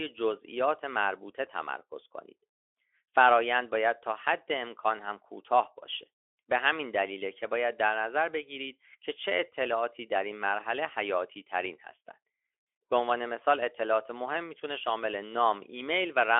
جزئیات مربوطه تمرکز کنید. فرایند باید تا حد امکان هم کوتاه باشه. به همین دلیله که باید در نظر بگیرید که چه اطلاعاتی در این مرحله حیاتی ترین هستند. به عنوان مثال اطلاعات مهم میتونه شامل نام، ایمیل و رمز